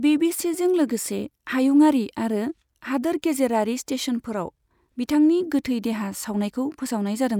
बिबिचिजों लोगोसे हायुङारि आरो हादोर गेजेरारि स्टेशनफोराव बिथांनि गोथै देहा सावनायखौ फोसावनाय जादोंमोन।